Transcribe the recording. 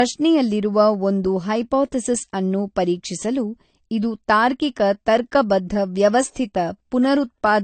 ಪ್ರಶ್ನೆಯಲ್ಲಿರುವ ಒಂದು ಹೈಪೊಥೆಸಿಸ್ ಅನ್ನು ಪರೀಕ್ಷಿಸಲು ಇದು ತಾರ್ಕಿಕ ತರ್ಕಬದ್ಧ ವ್ಯವಸ್ಥಿತ ಪುನರುತ್ಪಾದನೆ